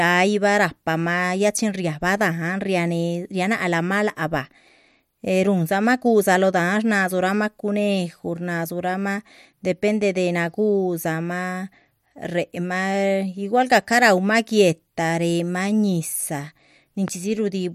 rha’zu ma biyahnn- ruhnn- gu’za ma ree’ma ñihsa nu rzihin